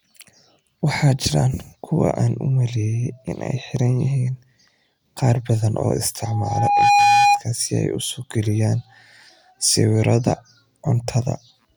Waxaa jira kuwa u maleeyay in ay xiran yihiin qaar badan oo isticmaala internetka si ay u soo galiyaan sawirada cuntada.